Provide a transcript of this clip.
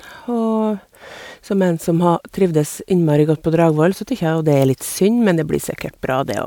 Og som en som har trivdes innmari godt på Dragvoll så tykkje jeg jo det er litt synd, men det blir sikker bra det